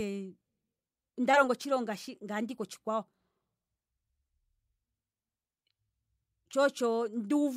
nda longo otshilonga shi, ngaye otehi kotshikwawo, tsho otsho nduuvu,